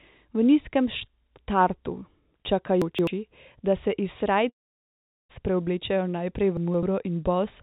V nizkem startu čakajoči, da se iz srajc as preoblečejo najprej v muro in boss,